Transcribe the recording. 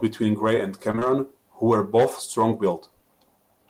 between Grey and Cameron, who were both strong-willed.